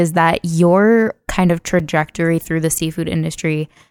is that your kind of trajectory through the seafood industry